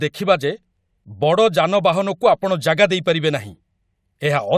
ଦେଖିବା ଯେ ବଡ଼ ଯାନବାହନକୁ ଆପଣ ଜାଗା ଦେଇପାରିବେ ନାହିଁ, ଏହା